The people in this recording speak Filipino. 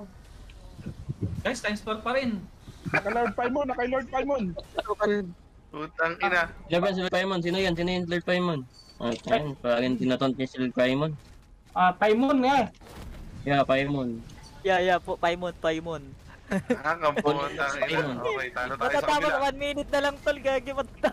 Guys, times 4 pa rin. Naka-Lord Paimon, naka-Lord Paimon. Ano pa rin? Putang ina. Laban si Lord Paimon, sino yan? Sino yan Lord Paimon? Okay, ah, yan. Parang tinaton niya si Lord Paimon. Ah, Paimon nga. Yeah, Paimon. Yeah, yeah, po, Paimon, Paimon. Nakakabot ang ina. Okay, talo tayo sa kabila. Matatama 1 minute na lang tol, gagi. Matatapos